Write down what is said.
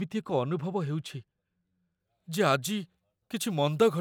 କେମିତି ଏକ ଅନୁଭବ ହେଉଛି, ଯେ ଆଜି କିଛି ମନ୍ଦ